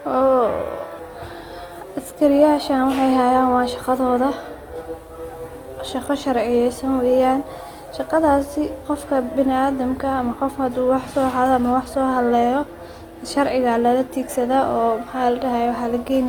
oo askariyashan waxey hayan waa shaqadoda shaqa sharciyeysan weyan shaqadasii qofka biniadamka ama qof haduu wax soo xado ama wax so haleyoo sharcigaa lalatigsada oo mxa laa dahaye waxa la geynaya